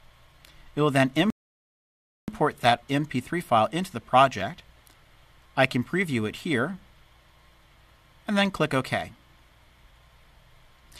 It will then import that MP3 file into the project. I can preview it here, and then click OK.